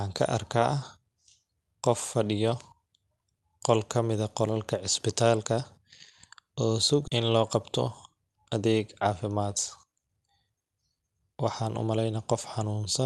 ka arkaa qof fadhiyo qol kamid eh qolalka isbitalka oo sugahayo in loo qabto adeeg cafimaad ,waxaan u maleyni qof xanuunsan